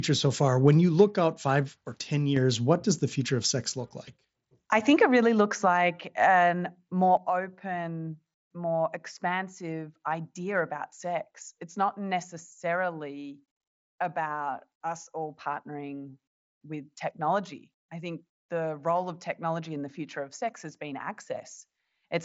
future so far. When you look out five or 10 years, what does the future of sex look like? I think it really looks like an more open, more expansive idea about sex. It's not necessarily about us all partnering with technology. I think the role of technology in the future of sex has been access. It's